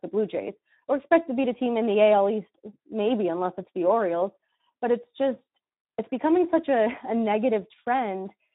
the Blue Jays or expect to beat a team in the AL East, maybe, unless it's the Orioles. But it's just, it's becoming such a, a negative trend